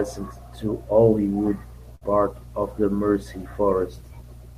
to Owley Wood, part of the Mersey Forest.